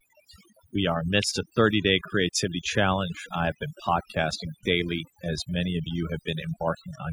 We are amidst a 30 day creativity challenge. I have been podcasting daily as many of you have been embarking on